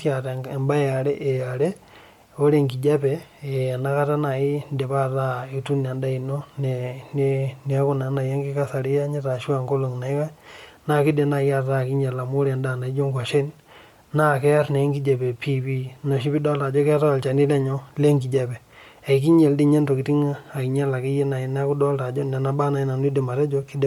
ataa keetae eniare ore enkijape enoshi kata ituuno endaa ino neaku enkikesare iasita na ore endaa nijo nkwashen na kear enkijape pii na ina pidolita ajo keetae olchanu lenkijape akinyel nai ntokitin neaku nona baa nanu adolita ajo kidim